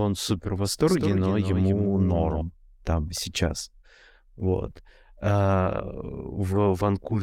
он супер в восторге, но ему норм там сейчас. Вот. А, в Ванкувер